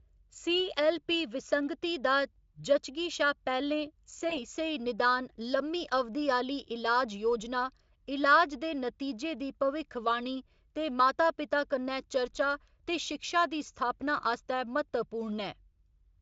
C. L. P. विसंगती दा जच्चगी शा पैह्‌लें स्हेई स्हेई निदान लम्मी अवधि आह्‌ली इलाज योजना, इलाज दे नतीजे दी भविक्खवाणी, ते माता पिता कन्नै चर्चा ते शिक्षा दी स्थापना आस्तै म्हत्तवपूर्ण ऐ।